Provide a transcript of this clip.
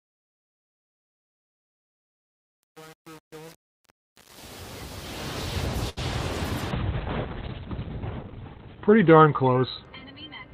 And we're going to fire everything on the back of this guy. We should be able to grind through and kill him. Pretty darn close.